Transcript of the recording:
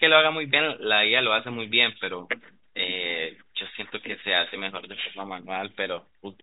que lo haga muy bien, la IA lo hace muy bien, pero eh, yo siento que se hace mejor de forma manual, pero u-